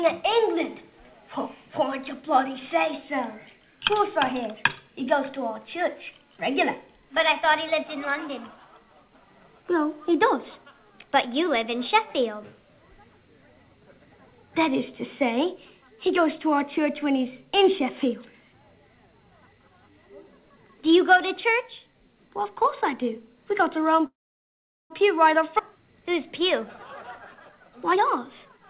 of England. Well, why don't you bloody say so? Of course I have. He goes to our church, regular. But I thought he lived in London. Well, he does. But you live in Sheffield. That is to say, he goes to our church when he's in Sheffield. Do you go to church? Well, of course I do. We got our own pew right up Whose pew? Why, yours.